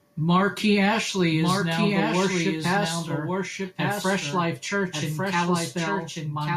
Marquis Ashley is now the worship pastor at Fresh Life Church in